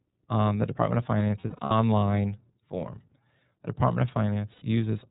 um, the Department of Finance's online form. The Department of Finance uses